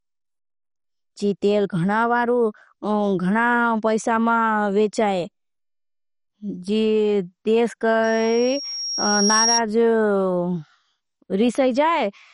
जी तेल घणा वारो। घणा पैसा मा वेचाए जी देश काई नाराज। रिशाई जाए